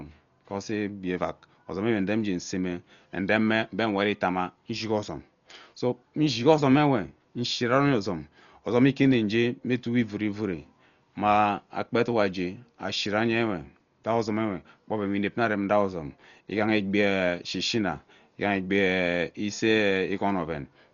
because egbi evak odon we uuerem nye nseme nne rem mgbe nwet itama nshig ozom so nshigi ozom nwe nshi rai ozom ozom ike nne nge me otu we ivure ivur mme ekpe eduk age ashi ranye uwe utak ozom uwe mme oven we inevi nne arem zaa ozom ighah egbi ee shihsina igham egbi ee igoho oven